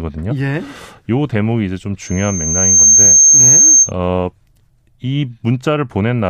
보내거든요. 예. 요 대목이 이제 좀 중요한 맥락인 건데, 네. 어, 이 문자를 보낸